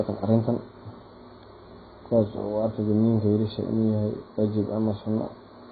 dheggan arrintan, kuwaas oo u arka gudniinka wiilasha inuu yahay waajib ama sunnah,